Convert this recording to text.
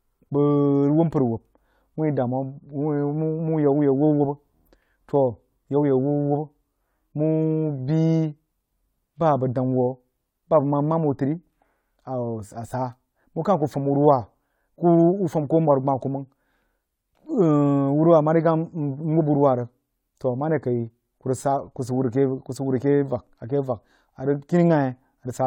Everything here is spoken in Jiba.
rig wub mpər wub wuí wuh yag wuh yak wub a wubba to ya wuh yale wub ɛnlebba muh bii bah abəg adang wuh bal ɛ bəg mah mara wuh trí asah wuh kah kuh fem wunha koh wuh fem aneng gbe kuh mang mah rig gen uluab unmual rig ta marekaí kuh sid wuh rig kah vak kinighaí a rig sel